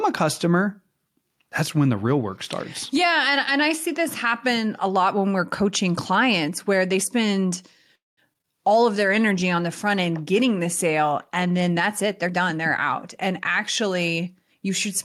a customer, that's when the real work starts. Yeah. And, and I see this happen a lot when we're coaching clients where they spend all of their energy on the front end getting the sale and then that's it. They're done. They're out. And actually, you should